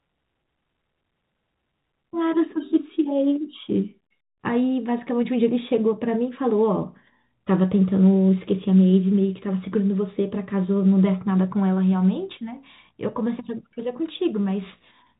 não era suficiente. Aí, basicamente, um dia ele chegou pra mim e falou, ó, tava tentando esquecer a minha ex e meio que tava segurando você pra caso não desse nada com ela realmente, né? Eu comecei a fazer coisa contigo, mas,